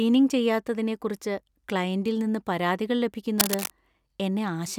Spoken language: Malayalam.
ക്ലീനിംഗ് ചെയ്യാത്തതിനെക്കുറിച്ച് ക്ലയന്‍റിൽ നിന്ന് പരാതികൾ ലഭിക്കുന്നത് എന്നെ